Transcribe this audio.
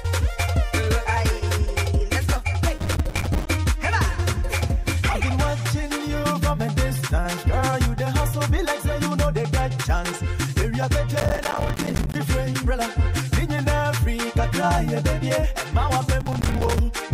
dance. Area kitchen out in free umbrella. Singing Africa cry, baby. And my wife, Mumbo,